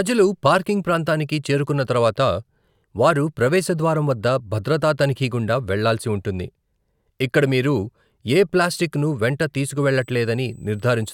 ప్రజలు పార్కింగ్ ప్రాంతానికి చేరుకున్న తర్వాత, వారు ప్రవేశ ద్వారం వద్ద భద్రతా తనిఖీ గుండా వెళ్ళాల్సి ఉంటుంది, ఇక్కడ మీరు ఏ ప్లాస్టిక్ను వెంట తీసుకువెళ్లట్లేదని నిర్ధారించుతారు.